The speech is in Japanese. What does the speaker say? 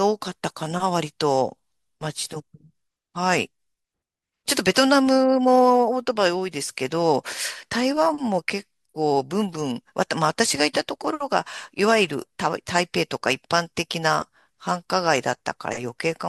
が多かったかな、割と。街の。はい。ちょっとベトナムもオートバイ多いですけど、台湾も結構ブンブン、わた、まあ私がいたところが、いわゆる台、台北とか一般的な繁華街だったから余計か